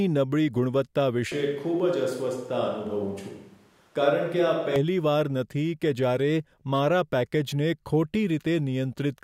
નબળી ગુણવત્તા વિશે ખૂબ જ અસ્વસ્થતા અનુભવું છું, કારણ કે આ પહેલીવાર નથી કે જ્યારે મારા પેકેજને ખોટી રીતે નિયંત્રિત